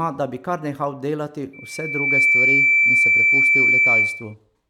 da bi kar nehal delati vse druge stvari in se prepustil letalstvu.